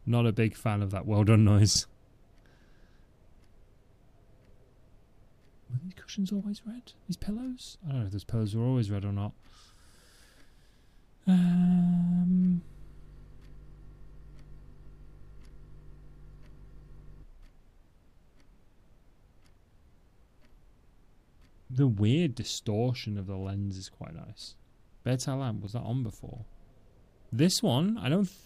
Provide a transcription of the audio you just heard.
not a big fan of that well done noise. Were these cushions always red? These pillows? I don't know if those pillows were always red or not. Um the weird distortion of the lens is quite nice. Beta Lab, was that on before? This one, I don't